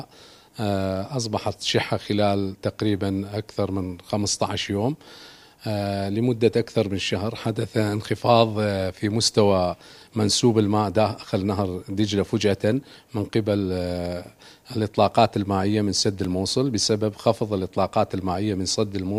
آه، أصبحت شحة خلال تقريبا أكثر من 15 يوم آه، لمدة أكثر من شهر حدث انخفاض آه، في مستوى منسوب الماء داخل نهر دجلة فجأة من قبل آه، الإطلاقات المائية من سد الموصل بسبب خفض الإطلاقات المائية من سد